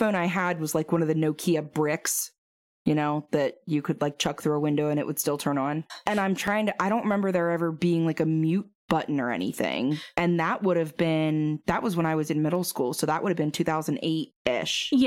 phone I had was like one of the Nokia bricks, you know, that you could like chuck through a window and it would still turn on. And I'm trying to, I don't remember there ever being like a mute button or anything. And that would have been, that was when I was in middle school. So that would have been 2008 ish.